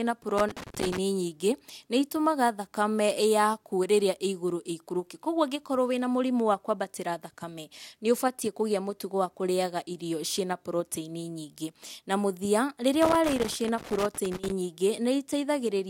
cina protein nyingĩ nĩ itũmaga thakame yaku rĩrĩa ĩgũrũ ĩikũrũke, koguo ũngĩkorwo wĩna mũrimũ wa kwabatĩra thakame, nĩ ũbatiĩ kũgĩa na mũtugo wa kũrĩyaga irio cĩna protein nyingĩ, na mũthiya, rĩrĩa warĩa irio cĩna protein nyingĩ, nĩ itethagĩrĩria